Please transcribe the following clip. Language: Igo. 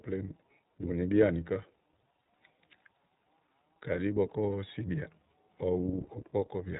plémú, bùnibì àni ká kà ɖi ígbɔ ké ɔwɔ sibìà, ɔwɔ wu ɔ̀kpɔ̀ kɔbìà,